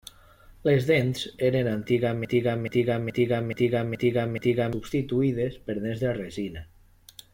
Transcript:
Les dents eren antigament substituïdes per dents de resina.